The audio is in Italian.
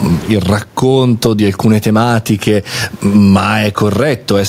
il racconto di alcune tematiche, ma è corretto